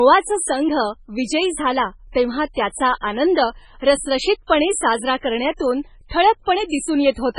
नोआचा संघ विजयी झाला तेव्हा त्याचा आनंद रसरशीतपणे साजरा करण्यातून ठळकपणे दिसून येत होता.